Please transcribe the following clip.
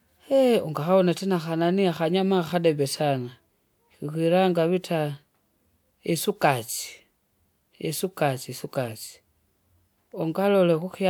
hee! ungahona tena ahananii ahanyama ahadebe sana, ikukilanga vita, isukasi, isukasi sukasi, ungalole kukyanya